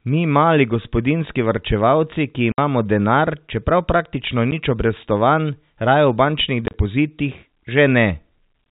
Mi, mali gospodinjski varčevalci, ki imamo denar, čeprav praktično nič obrestovan, raje v bančnih depozitih, že ne.